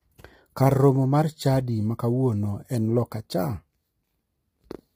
Kar romo mar chadi ma kawuono en loka cha.